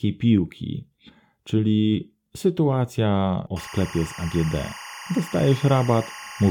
piłki, czyli Sytuacja o sklepie z AGD. Dostajesz rabat,